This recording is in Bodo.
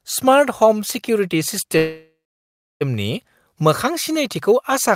स्मार्ट ह'म सेकिउरिटि सिस्टेमनि मोखां सिनायथिखौ आसा